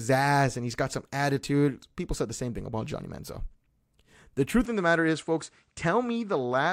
pizzazz and he's got some attitude. People said the same thing about Johnny Manziel. The truth of the matter is, folks, tell me the last